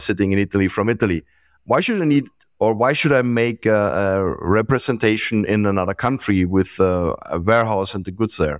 sitting in Italy, from Italy. Why should I need or why should I make a, a representation in another country with a, uh, a warehouse and the goods there?